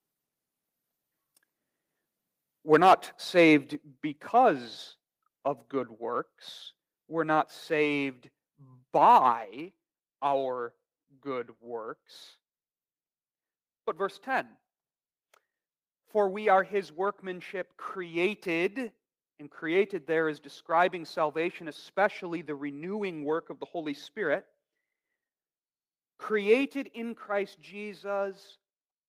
We're not saved because of good works. We're not saved by our good works. But verse 10 For we are his workmanship created, and created there is describing salvation, especially the renewing work of the Holy Spirit, created in Christ Jesus